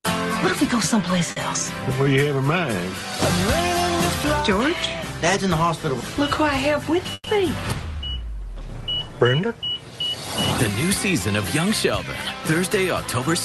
What if we go someplace else? What do you have in mind? George? Dad's in the hospital. Look who I have with me. Brenda? The new season of Young Sheldon, Thursday, October